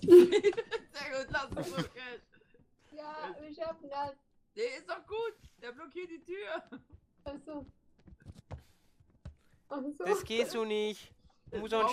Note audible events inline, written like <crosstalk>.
Sehr gut, lass uns so, Geld. Ja, wir schaffen das. Der ist doch gut, der blockiert die Tür. Achso. Achso. Das gehst du nicht. <laughs> Du musst einen